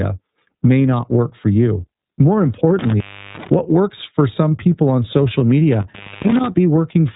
may not work for you. More importantly, what works for some people on social media not be working for